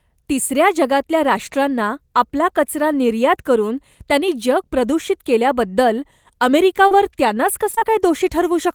तिसर्या जगातल्या राष्ट्रांना आपला कचरा निर्यात करून त्यांनी जग प्रदूषित केल्याबद्दल अमेरिका वर त्यांनाच कसा काय दोषी ठरवू